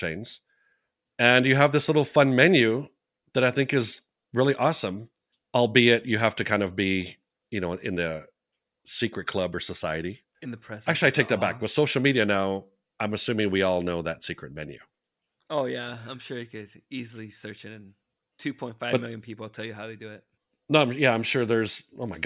chains. And you have this little fun menu that I think is really awesome, albeit you have to kind of be, you know, in the secret club or society. In the press. Actually, I take that back. With social media now, I'm assuming we all know that secret menu. Oh yeah, I'm sure you could easily search it and Two point five million people. I'll tell you how they do it. No, I'm, yeah, I'm sure there's. Oh my